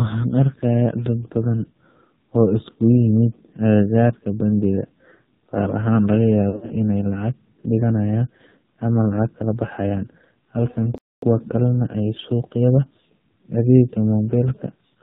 Waxaan arkaaya dad badan oo iskuugu yimid aga gaarka bankiga, qaar laga yaaba ineey lacag digani haayan ama lacag kala baxaayan, halka kuwa kalena aay suqyada adeeg ama mobeelka